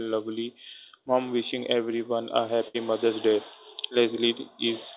lovely mom wishing everyone a happy Mother's Day. Leslie is